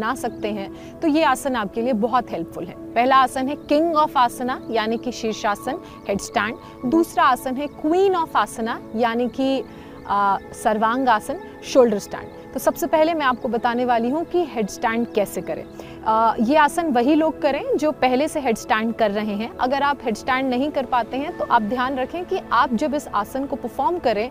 बना सकते हैं तो ये आसन आपके लिए बहुत हेल्पफुल है पहला आसन है किंग ऑफ आसना यानी कि शीर्षासन हेड स्टैंड दूसरा आसन है क्वीन ऑफ आसना यानी कि सर्वांग आसन शोल्डर स्टैंड तो सबसे पहले मैं आपको बताने वाली हूँ कि हेड स्टैंड कैसे करें ये आसन वही लोग करें जो पहले से हेड स्टैंड कर रहे हैं अगर आप हेड स्टैंड नहीं कर पाते हैं तो आप ध्यान रखें कि आप जब इस आसन को परफॉर्म करें